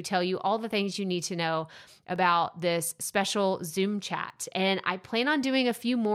tell you all the things you need to know about this special Zoom chat. And I plan on doing a few more